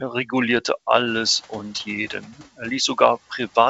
Er regulierte alles und jeden, er ließ sogar private